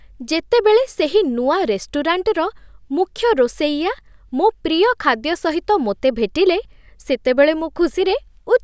ଯେତେବେଳେ ସେହି ନୂଆ ରେଷ୍ଟୁରାଣ୍ଟର ମୁଖ୍ୟ ରୋଷେଇଆ ମୋ ପ୍ରିୟ ଖାଦ୍ୟ ସହିତ ମୋତେ ଭେଟିଲେ, ସେତେବେଳେ ମୁଁ ଖୁସିରେ